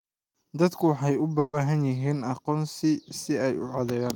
Dadku waxay u baahan yihiin aqoonsi si ay u codeeyaan.